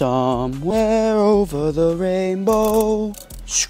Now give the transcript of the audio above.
Somewhere over the rainbow. Screw